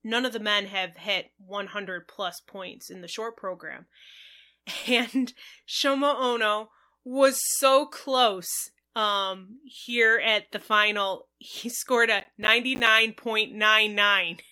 none of the men have hit 100 plus points in the short program. and Shoma Uno was so close um here at the final. He scored a 99.99